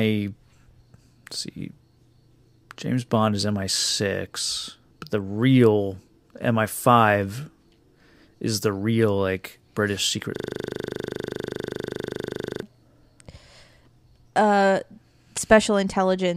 see, James Bond is MI6, but the real MI5 is the real like British Secret uh special intelligence